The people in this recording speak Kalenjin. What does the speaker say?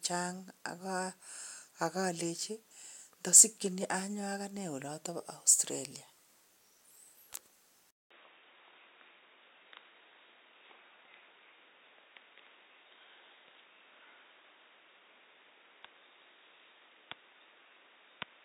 chechang akalechi ndasikchini anyo akine oloto bo Australia.